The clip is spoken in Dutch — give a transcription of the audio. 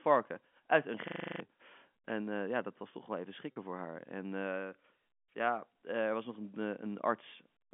varken uit een geitje. En ja, dat was toch wel even schrikken voor haar. En ja, er was nog een, een arts,